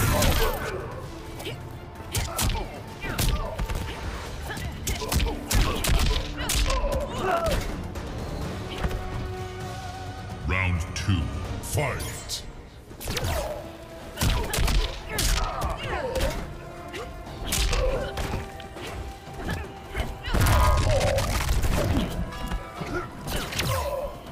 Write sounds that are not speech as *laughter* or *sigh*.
Round two, fight! *laughs*